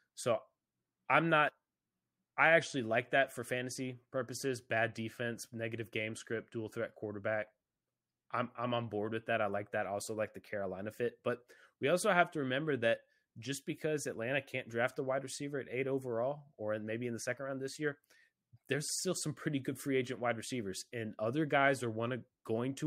So I'm not I actually like that for fantasy purposes. Bad defense, negative game script, dual threat quarterback. I'm I'm on board with that. I like that. Also like the Carolina fit, but we also have to remember that just because Atlanta can't draft a wide receiver at eight overall, or in, maybe in the second round this year, there's still some pretty good free agent wide receivers, and other guys are one. of going to